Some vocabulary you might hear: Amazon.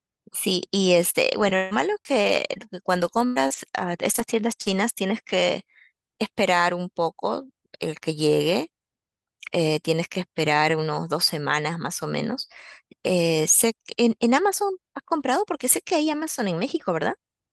Sí, y este, bueno, lo malo que eh, que cuando compras a estas tiendas chinas tienes que esperar un poco el que llegue. eh, tienes que esperar unos dos semanas más o menos. Eh, sé que- en, en Amazon has comprado porque sé que hay Amazon en México, ¿verdad?